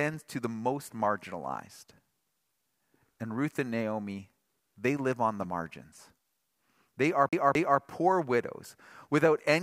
to the most marginalized. And Ruth and Naomi, they live on the margins. They are poor widows without